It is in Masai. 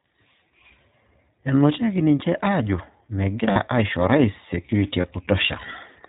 Enotieki ninche ajo megita aisho Orais security ekutosha.